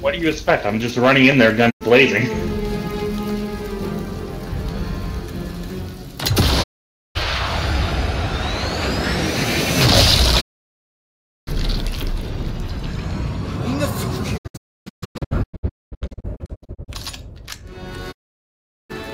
What do you expect? I'm just running in there, guns blazing.